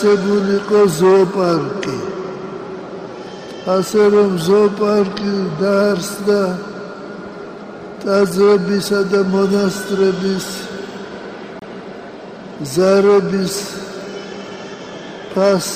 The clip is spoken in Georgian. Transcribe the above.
დაარსებულიყო ზოოპარკი ასე რომ ზოოპარკი დაარსდა ტაძრებისა და მონასტრების ზარების ფასად